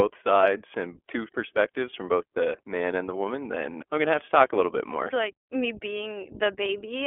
both sides and two perspectives from both the man and the woman then I'm going to have to talk a little bit more like me being the baby